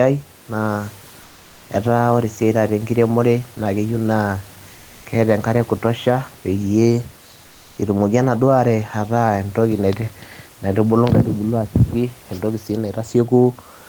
siai naa etaa kore esiai taata enkiremore naake eyiu naa keeta enkare e kutosha peyie etumoki enaduo are ataa entoki naiti naitubulu nkaitubulu asioki entoki sii naitasieku